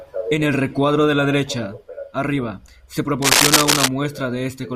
En el recuadro de la derecha, arriba, se proporciona una muestra de este